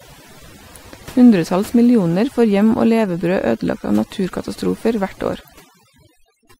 Hundretalls millioner får hjem og levebrød ødelagt av naturkatastrofer hvert år.